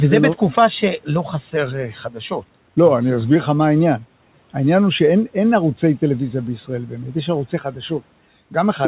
וזה זה לא- בתקופה לא... שלא חסר uh, חדשות. לא, אני אסביר לך מה העניין. העניין הוא שאין ערוצי טלוויזיה בישראל באמת, יש ערוצי חדשות. גם